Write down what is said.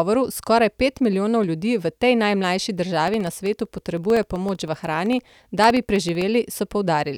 skoraj pet milijonov ljudi v tej najmlajši državi na svetu potrebuje pomoč v hrani, da bi preživeli, so poudarili.